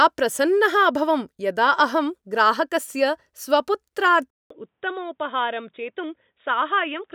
प्रसन्नः अभवं यदा अहं ग्राहकस्य स्वपुत्रार्थम् उत्तमोपहारं चेतुं साहाय्यं